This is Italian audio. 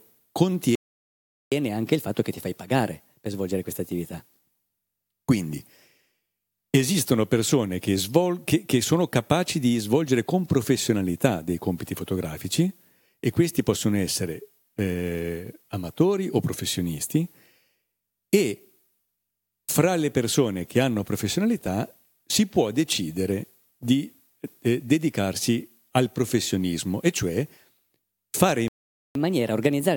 contiene anche il fatto che ti fai pagare per svolgere questa attività. Quindi esistono persone che, svol- che, che sono capaci di svolgere con professionalità dei compiti fotografici e questi possono essere eh, amatori o professionisti e fra le persone che hanno professionalità si può decidere di eh, dedicarsi al professionismo, e cioè fare in maniera,